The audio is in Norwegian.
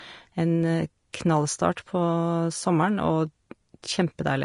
En knallstart på sommeren, og kjempedeilig.